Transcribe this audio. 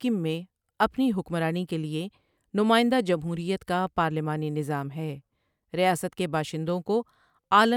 میں اپنی حکمرانی کے لیے نمائندہ جمہوریت کا پارلیمانی نظام ہے، ریاست کے باشندوں کو